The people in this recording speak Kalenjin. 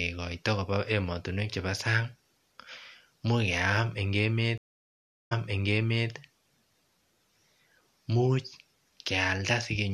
kikoito koba emontinwek chepo sang imuch keam en emet imuch kealda